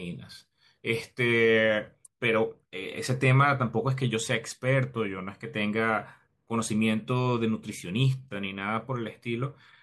proteínas. Este, pero eh, ese tema tampoco es que yo sea experto, yo no es que tenga conocimiento de nutricionista ni nada por el estilo,